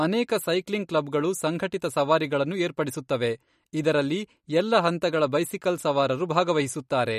ಅನೇಕ ಸೈಕ್ಲಿಂಗ್ ಕ್ಲಬ್ಗಳು ಸಂಘಟಿತ ಸವಾರಿಗಳನ್ನು ಏರ್ಪಡಿಸುತ್ತವೆ, ಇದರಲ್ಲಿ ಎಲ್ಲ ಹಂತಗಳ ಬೈಸಿಕಲ್ ಸವಾರರು ಭಾಗವಹಿಸುತ್ತಾರೆ.